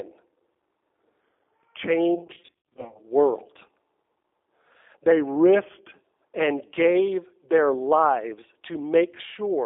changed the world. They risked and gave their lives to make sure